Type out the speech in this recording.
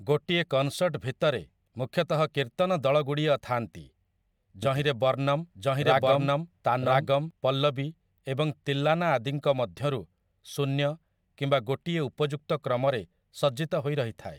ଗୋଟିଏ କନ୍ସର୍ଟ ଭିତରେ ମୁଖ୍ୟତଃ କୀର୍ତ୍ତନଦଳଗୁଡ଼ିଏ ଥାନ୍ତି, ଯହିଁରେ ବର୍ଣ୍ଣମ୍‌, ରାଗମ୍‌, ତାନମ୍‌, ପଲ୍ଲବୀ ଏବଂ ତିଲ୍ଲାନା ଆଦିଙ୍କ ମଧ୍ୟରୁ ଶୂନ୍ୟ କିମ୍ବା ଗୋଟିଏ ଉପଯୁକ୍ତ କ୍ରମରେ ସଜ୍ଜିତ ହୋଇ ରହିଥାଏ ।